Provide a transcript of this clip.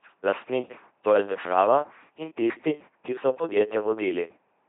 Lastnik, to je država, in tisti, ki so podjetje vodili.